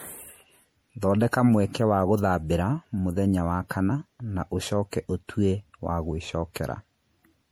Thondeka mweke wa gũthambĩra mũthenya wa kana na ũcoke ũtue wa gwĩcokera